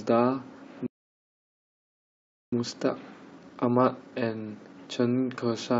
Fozdar Mustaq Ahmad and Chen Kezhan